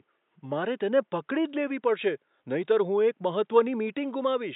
મારે તેને પકડી જ લેવી પડશે, નહીંતર હું એક મહત્ત્વની મીટિંગ ગુમાવીશ!